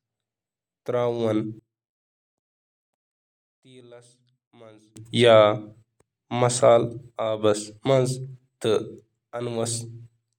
کٔرِو 2-3 لَٹہِ کانٹہٕ یا تیز چھُرِ سۭتۍ ژٔھرِتھ آلوَن